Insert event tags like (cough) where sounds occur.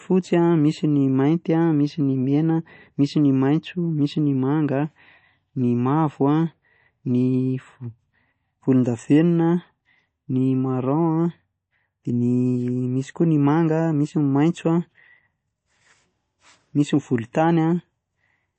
fotsy an, misy ny mainty an, misy ny mena an, misy ny maintso an, misy ny manga an, ny mavo an, ny (hesitation) volondavenona, ny marron an, dia ny (hesitation) misy koa ny manga, misy ny maintso an, misy ny volontany an,